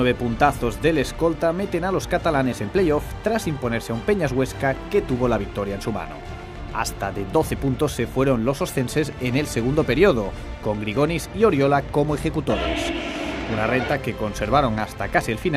puntazos del escolta meten a los catalanes en playoff tras imponerse a un Peñas Huesca que tuvo la victoria en su mano. Hasta de 12 puntos se fueron los oscenses en el segundo periodo, con Grigonis y Oriola como ejecutores. Una renta que conservaron hasta casi el final